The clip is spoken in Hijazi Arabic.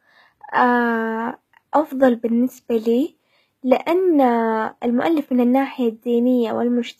افضل بالنسبة لي، لان المؤلف من الناحية الدينية